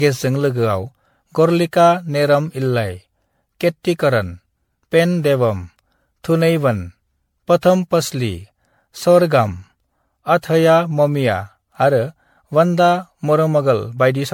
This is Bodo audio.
नागेशजों लोगोआव 'गढ़लिका नेरम इल्लई', 'केट्टीकरण', 'पेन देवम', 'थुनैवन', 'पथम पसली', 'सोरगाम', 'अतहया ममिया' आरो 'वंदा मरूमगल' बायदि